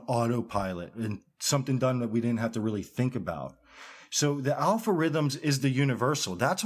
autopilot and something done that we didn't have to really think about. So the alpha rhythms is the universal. That's